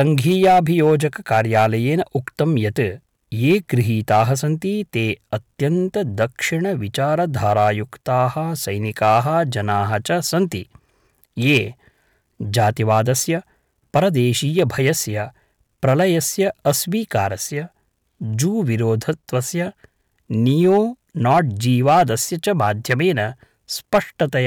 सङ्घीयाभियोजककार्यालयेन उक्तं यत् ये गृहीताः सन्ति ते अत्यन्तदक्षिणविचारधारायुक्ताः सैनिकाः जनाः च सन्ति ये जातिवादस्य, परदेशीयभयस्य, प्रलयस्य अस्वीकारस्य, जूविरोधित्वस्य, नीयोनाट्ज़ीवादस्य च माध्यमेन स्पष्टतया